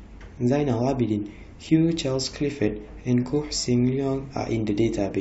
Zainal Abidin Hugh Charles Clifford and Koh Seng Leong Are in The Database